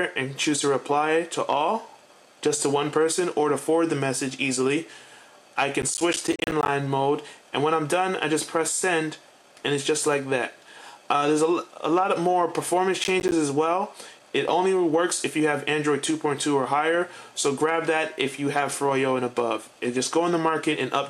and choose to reply to all, just to one person, or to forward the message easily. I can switch to inline mode, and when I'm done, I just press send, and it's just like that. Uh, there's a, a lot of more performance changes as well. It only works if you have Android 2.2 or higher, so grab that if you have Froyo and above. And just go in the market and